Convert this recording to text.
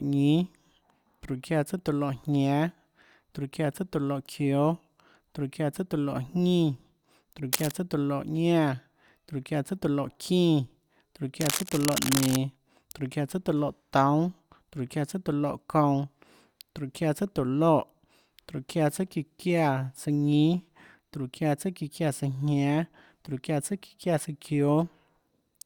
ñínâ. tróhå çiáã tsùâ tóå loè jñánâ. tróhå çiáã tsùâ tóå loè çióâ. tróhå çiáã tsùâ tóå loè jñínã. tróhå çiáã tsùâ tóå loè ñánã. tróhå çiáã tsùâ tóå loè çínã. tróhå çiáã tsùâ tóå loè nenå. tróhå çiáã tsùâ tóå loè toúnâ. tróhå çiáã tsùâ tóå loè kounã, tróhå çiáã tsùà tóhå loè, tróhå çiáã tsùâ çíã çiáã tsùâ ñínâ. tróhå çiáã tsùâ çíã çiáã tsùâjñánâ, tróhå çiáã tsùâ çíã çiáã tsùâ çióâ.